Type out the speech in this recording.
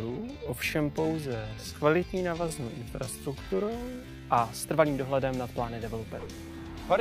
ovšem pouze s kvalitní navaznou infrastrukturou a s trvalým dohledem nad plány developerů.